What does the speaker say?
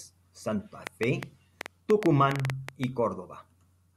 Santa Fe, Tucumán y Córdoba.